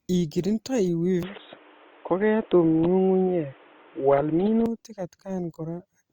Ikirindoi weevils koketum nyung'unyek, wal minutik atkan kora ak